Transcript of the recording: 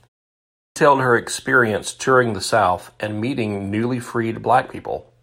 detailed her experience touring the South and meeting newly freed Black people.